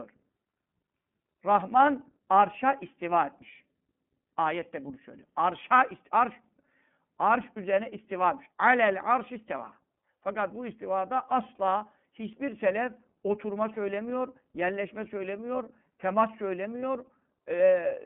Rahman arşa istiva etmiş. Ayet de bunu söylüyor. Arşa arş arş üzerine istiva etmiş. Alel arş istiva. Fakat bu istivada asla hiçbir selef oturma söylemiyor, yerleşme söylemiyor, temas söylemiyor, e, ee,